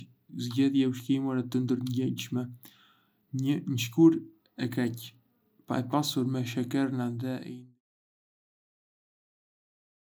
zgjedhje ushqimore të ndërgjegjshme. Një ushqyerje e keqe, e pasur me sheqerna dhe yndyra të ngopura, mund të çojë